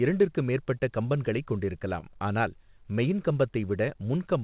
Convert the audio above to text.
இரண்டிற்கு மேற்பட்ட கம்பன்களைக் கொண்டிருக்கலாம் ஆனால் மெயின்கம்பத்தை விட முன்கம்பம்